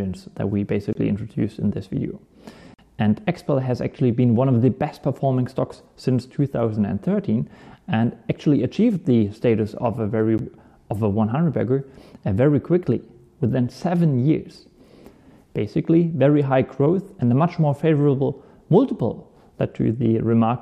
engines that we basically introduced in this video. And XPEL has actually been one of the best performing stocks since 2013 and actually achieved the status of a very of a 100 bagger uh, very quickly, within seven years. Basically, very high growth and a much more favorable multiple led to the remarkable